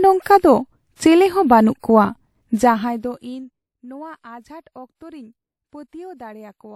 ᱱᱚᱝᱠᱟ ᱫᱚ ᱪᱮᱞᱮᱦᱚᱸ ᱵᱟᱹᱱᱩᱜ ᱠᱚᱣᱟ ᱡᱟᱦᱟᱸᱭ ᱫᱚ ᱤᱧ ᱱᱚᱶᱟ ᱟᱡᱷᱟᱴ ᱚᱠᱛᱚᱨᱤᱧ ᱯᱟᱹᱛᱭᱟᱹᱣ ᱫᱟᱲᱮ ᱟᱠᱚᱣᱟ